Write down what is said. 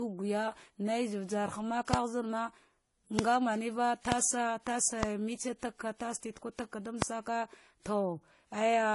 guya naiza vjarha makaghazmana nga manica tasa tasa metse metse taga taba titigue taka to aya